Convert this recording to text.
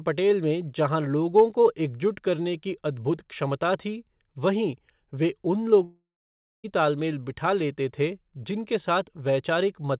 पटेल में जहाँ लोगों को एकजुट करने की अद्भुत क्षमता थी, वहीं, वे उन लोगों तालमेल बिठा लेते थे जिनके साथ वैचारिक